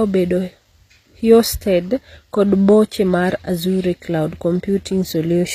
obedo hiosted kod boche mar Azure cloud computing solutions.